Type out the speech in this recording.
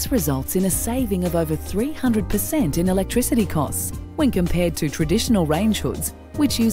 results in a saving of over 300% in electricity costs when compared to traditional range hoods, which use